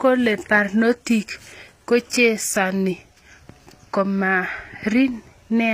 kole barnotik kochehcesani Kamari nea?